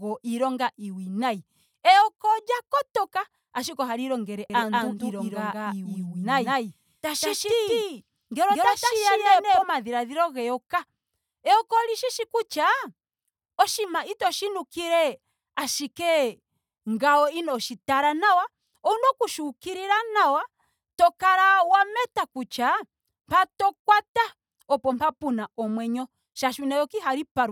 iilonga iiwinayi. Eyoka olya kotoka ashike ohali longele aantuiilonga iiwinayi. Tashiti ngele otashiya nee pomadhiladhilo geyoka. eyoka oli shishi kutya oshinima itoshi nukile ashike ngawo inooshi tala nawa. ouna okushi ukilila nawa to kala wa meta kutya mpa to kwata opo mpa puna omwenyo. Molwaashoka eyoka ihali palutha.